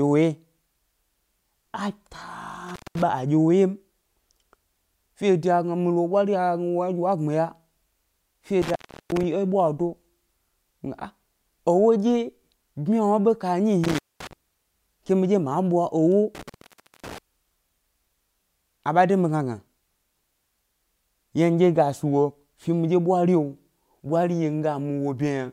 wo ʻwye, a taba a dye wo wye m, fede agna mi lo wo ɓwari a gna dye wa gbmiya, fede yi é ɓwado, ah, ewo dye bmya wna ɓe ka nyi ke midye ma bwa ewo, a ɓa de mi gna-gna, yna miɗye ga si wo fi é miɗye ɓwario, ɓwari nɗye mi ga mi wo bye yna,